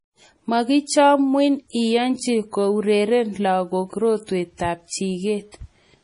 makichamwi iyanji kourerene lakoik rotwetab jiket